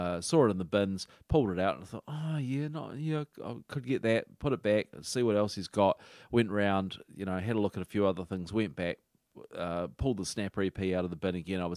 Uh, saw it in the bins, pulled it out, and I thought, oh yeah, no, yeah, I could get that. Put it back, see what else he's got. Went round, you know, had a look at a few other things, went back uh, pulled the Snapper EP out of the bin again. I was